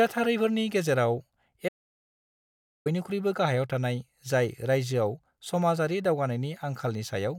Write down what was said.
गैजाथारैफोरनि गेजेरआव, बयनिख्रुइबो गाहायाव थानाय, जाय रायजोआव समाजारि दावगानायनि आंखालनि सायाव